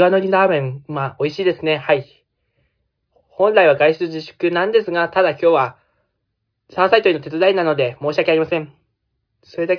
のりラーメン、まあ、美味しいですね。はい。本来は外出自粛なんですが、ただ今日は、山菜採りの手伝いなので、申し訳ありません。それだ